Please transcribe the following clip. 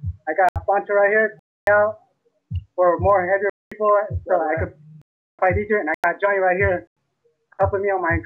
I got a sponsor right here out for more heavier people so I could fight easier. And I got Johnny right here helping me on my